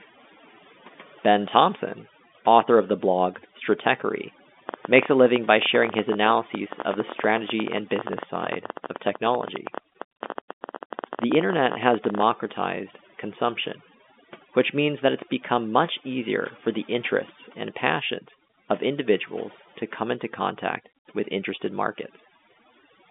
Ben Thompson, author of the blog Stratechery, makes a living by sharing his analyses of the strategy and business side of technology. The internet has democratized consumption, which means that it's become much easier for the interests and passions of individuals to come into contact with interested markets.